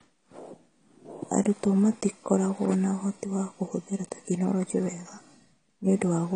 Arutwo matiakoragwo na ũhoti wa kũhũthĩra tekinoronjĩ wega nĩ ũndũ wa